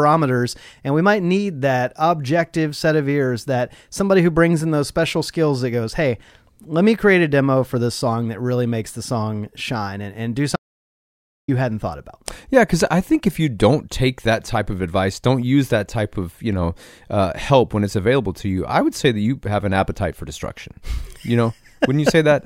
barometers, and we might need that objective set of ears that somebody who brings in those special skills that goes, hey, let me create a demo for this song that really makes the song shine and, and do something you hadn't thought about. Yeah, because I think if you don't take that type of advice, don't use that type of, you know, uh, help when it's available to you, I would say that you have an appetite for destruction. You know, wouldn't you say that?